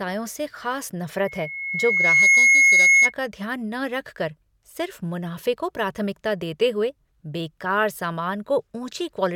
से ख़ास नफ़रत है जो ग्राहकों की सुरक्षा का ध्यान न रखकर सिर्फ़ मुनाफ़े को प्राथमिकता देते हुए बेकार सामान को ऊँची क्वालिटी